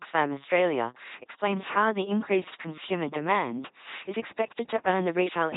Oxfam Australia explains how the increased consumer demand is expected to earn the retail